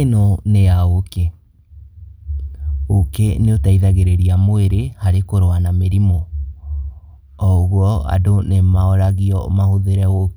ĩno nĩ ya ũkĩ. Ũkĩ nĩũteithagĩrĩria mwĩrĩ harĩ kũrũa na mĩrimũ. O ũguo andũ nĩmoragio mahũthĩre